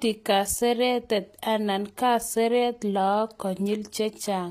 kaseretet anan kesereet laak konyil che chang